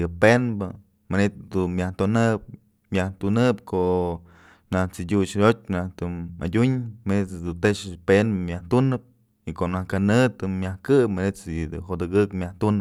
pënbë manytë myaj tunëp ko'o najk t'sëdyut xodotyë jak të mëdyun manytët's dun tex pënbë myaj tunëp ko'o najk kanë të myaj këy manyt's jot akek myaj tunëp.